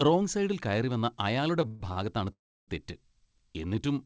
wrong സൈഡിൽ കയറി വന്ന അയാളുടെ ഭാഗത്താണ് തെറ്റ്, എന്നിട്ടും